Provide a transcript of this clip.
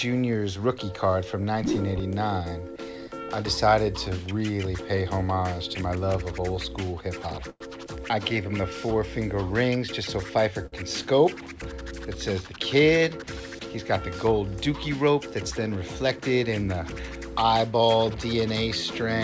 Jr.'s rookie card from 1989, I decided to really pay homage to my love of old school hip hop. I gave him the four finger rings just so Pfeiffer can scope. It says the kid. He's got the gold dookie rope that's then reflected in the eyeball DNA strand